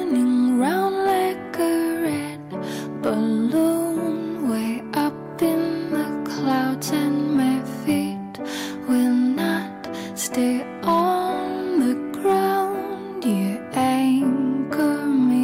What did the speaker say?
round like a red balloon Way up in the clouds and my feet will not stay on the ground You anchor